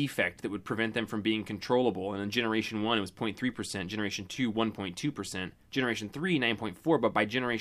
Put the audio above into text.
defect that would prevent them from being controllable. And in generation one, it was 0.3%, generation two, 1.2%, generation three, 9.4, but by generation